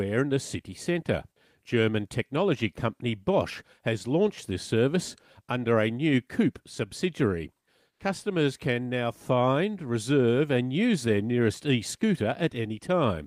in the city centre. German technology company Bosch has launched this service under a new Coup subsidiary. Customers can now find, reserve, and use their nearest e scooter at any time.